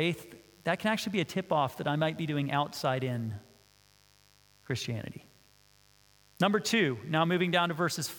faith, that can actually be a tip off that I might be doing outside in Christianity. Number two, now moving down to verses